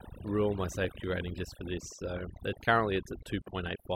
ruin my safety rating just for this. So it, currently it's at 2.85.